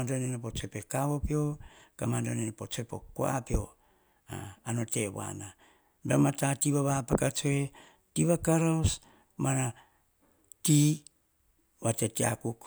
ene po tsue pe kaovo pio kamandono ene po tsue po kua pio a ar no tevana baim a tati va vapaka tsue tiva karaos, tiva tete akuk